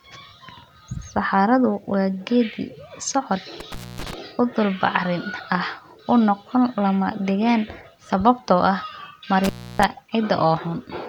Saxaradu waa geeddi-socod uu dhul bacrin ah uu noqdo lama-degaan sababtoo ah maaraynta ciidda oo xun.